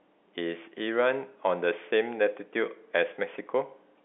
is Iran on the same latitude as Mexico